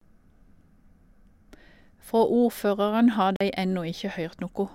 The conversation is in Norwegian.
Frå ordføraren har dei enno ikkje høyrt noko.